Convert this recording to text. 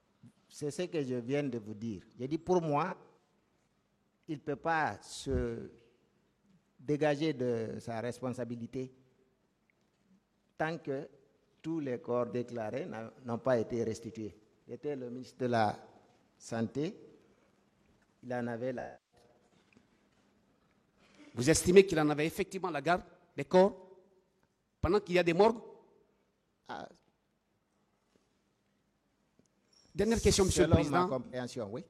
C'est ce que je viens de vous dire. J'ai dit pour moi, il ne peut pas se dégager de sa responsabilité tant que tous les corps déclarés n'ont pas été restitués. était le ministre de la Santé, il en avait la Vous estimez qu'il en avait effectivement la garde les corps pendant qu'il y a des morgues ah. Dernière question, Monsieur le Président. oui.